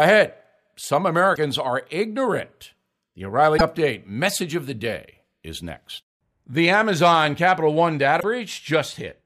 Ahead, some Americans are ignorant. The O'Reilly Update message of the day is next. The Amazon Capital One data breach just hit